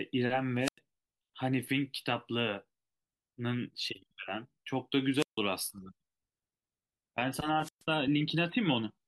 İrem ve Hanif'in kitaplığının şeyi falan. Çok da güzel olur aslında. Ben sana hatta linkini atayım mı onu?